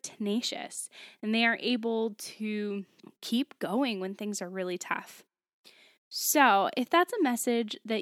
tenacious and they are able to keep going when things are really tough. So, if that's a message that